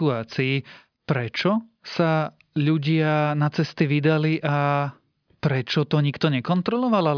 situácii. Prečo sa ľudia na cesty vydali a prečo to nikto nekontroloval,